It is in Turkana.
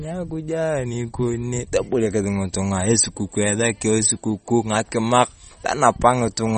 anyakujia anikon nee, toboliakis ng'itung’a